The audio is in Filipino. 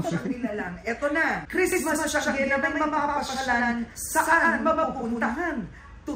nila lang. Eto na, Christmas Changge na may mapapasyalan saan mapupuntahan.